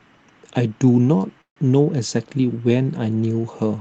I do not know exactly when I knew her